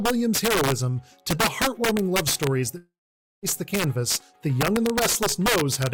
Williams' heroism to the heartwarming love stories that grace the canvas, The Young and the Restless knows how